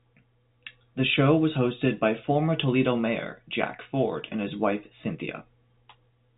The show was hosted by former Toledo mayor Jack Ford and his wife Cynthia.